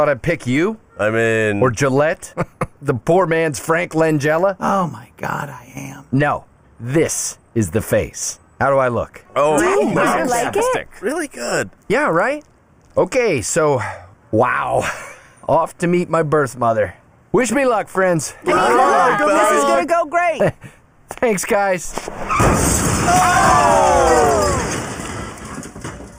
I'd pick you? I mean. Or Gillette? the poor man's Frank Langella? Oh my God, I am. No, this is the face. How do I look? Oh, really? wow. like it. Really good. Yeah, right? Okay, so, wow. Off to meet my birth mother. Wish me luck, friends. Oh, this is going to go great. Thanks, guys. Oh!